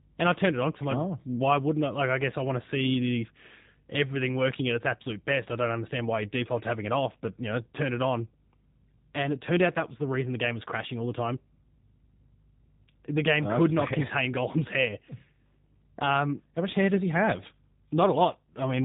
and I turned it on because I'm like, oh. why wouldn't I? Like, I guess I want to see the everything working at its absolute best. I don't understand why you default to having it off, but you know, turn it on, and it turned out that was the reason the game was crashing all the time. The game oh, could not contain Gollum's hair. Um, How much hair does he have? Not a lot I mean,